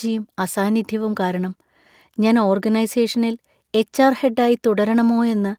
അസാന്നിധ്യവും കാരണം ഞാൻ ഓർഗനൈസേഷനിൽ എച്ച്.ആർ. ഹെഡായി തുടരണമോയോയെന്നു